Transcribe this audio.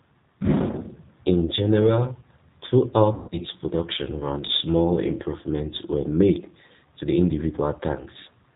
In general, throughout its production run small improvements were made to the individual tanks.